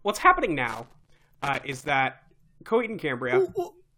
what's happening now uh, is that Coheed and Cambria. Ooh, ooh,